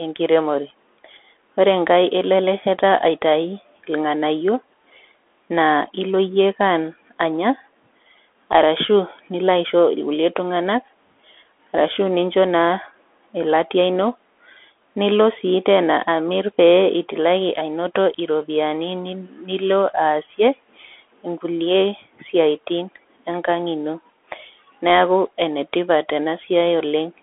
enkiremore ore enkae elo ele shata aitau irng'anayio naa eloo eyie Anya ashu elo aishoo irkulie tung'ana arashu ninjoo elatia eno nilo sii Tena amir pee etumoki anoto eropiani nilo asie enkulie siatin enkag ino neeku enetipat ena siai oleng